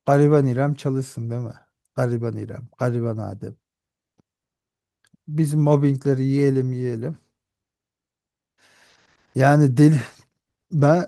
Gariban İrem çalışsın değil mi? Gariban İrem. Gariban Adem. Biz mobbingleri yiyelim yiyelim. Yani deli Ben